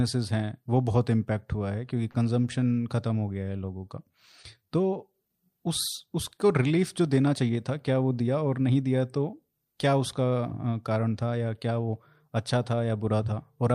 businesses हैं वो बहुत इम्पैक्ट हुआ है क्योंकि कंजम्पशन ख़त्म हो गया है लोगों का तो उस उसको रिलीफ जो देना चाहिए था क्या वो दिया और नहीं दिया तो क्या उसका कारण था या क्या वो अच्छा था या बुरा था और